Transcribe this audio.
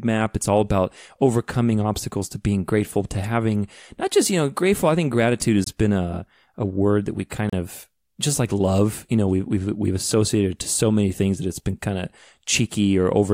Map. It's all about overcoming obstacles to being grateful, to having not just, you know, grateful. I think gratitude has been a, a word that we kind of just like love, you know, we, we've we've associated it to so many things that it's been kind of cheeky or